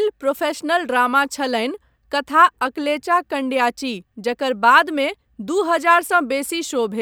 professional drama छलनि कथा अकलेचा कंड्याची, जकर बादमे दू हजार सँ बेसी शो